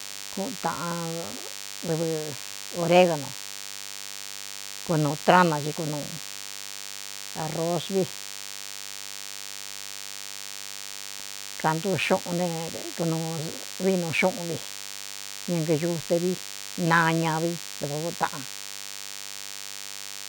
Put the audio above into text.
kuꞌ taꞌan dɨvɨ ōreganu kunuu trana chɨkunuu ārosvi kantu xuꞌun ne kunuu vi nu xúꞌun vi ñɨkɨñutevi naña vi dɨkoo ku taꞌan.